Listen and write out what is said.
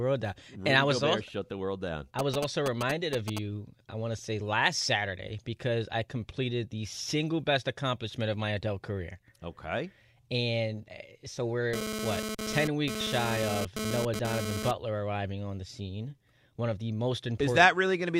world down. Rudy and I was Gobert also, shut the world down. I was also reminded of you. I want to say last Saturday because I completed the single best accomplishment of my adult career. Okay. And uh, so we're what ten weeks shy of Noah Donovan Butler arriving on the scene. One of the most important. Is that really going to be